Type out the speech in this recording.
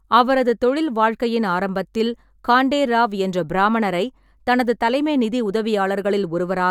அவரது தொழில் வாழ்க்கையின் ஆரம்பத்தில், காண்டே ராவ் என்ற பிராமணரை தனது தலைமை நிதி உதவியாளர்களில் ஒருவராக